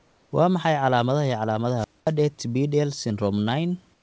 Waa maxay calaamadaha iyo calaamadaha Bardet Biedl syndrome 9?